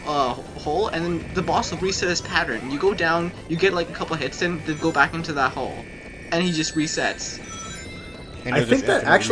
uh, hole, and then the boss will reset his pattern. You go down, you get like a couple hits in, then go back into that hole, and he just resets. I think that actually